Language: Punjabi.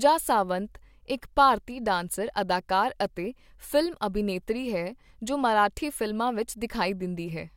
ਸਾਵੰਤ ਇੱਕ ਭਾਰਤੀ ਡਾਂਸਰ, ਅਦਾਕਾਰ ਅਤੇ ਫ਼ਿਲਮ ਅਭਿਨੇਤਰੀ ਹੈ ਜੋ ਮਰਾਠੀ ਫ਼ਿਲਮਾਂ ਵਿੱਚ ਦਿਖਾਈ ਦਿੰਦੀ ਹੈ।